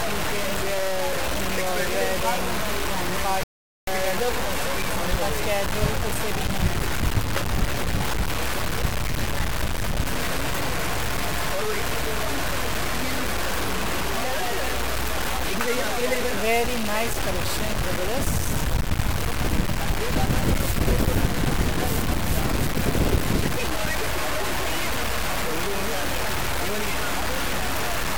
you can wear in your wedding and party wear. The schedule for से भी Very nice collection, जबरदस्त.